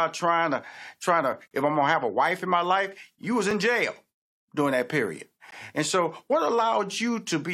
trying to trying to if I'm gonna have a wife in my life, you was in jail during that period. And so what allowed you to be